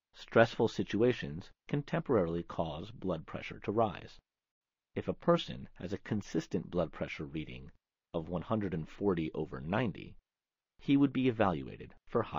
Stressful situations can temporarily cause blood pressure to rise. If a person has a consistent blood pressure reading of 140 over 90, he would be evaluated for high